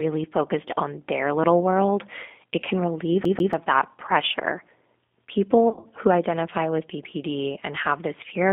really focused on their little world, it can relieve of that pressure. People who identify with BPD and have this fear